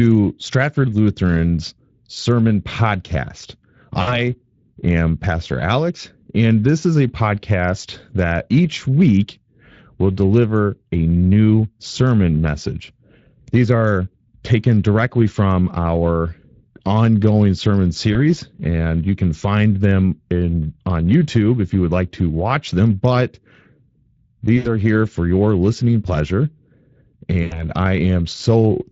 to Stratford Lutheran's Sermon Podcast. I am Pastor Alex, and this is a podcast that each week will deliver a new sermon message. These are taken directly from our ongoing sermon series and you can find them in on YouTube if you would like to watch them but these are here for your listening pleasure and I am so